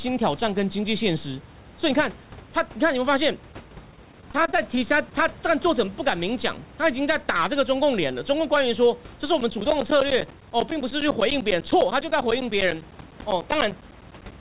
新挑战跟经济现实。所以你看，他，你看你会发现，他在提他，他但作者不敢明讲，他已经在打这个中共脸了。中共官员说，这是我们主动的策略哦，并不是去回应别人错，他就在回应别人哦。当然，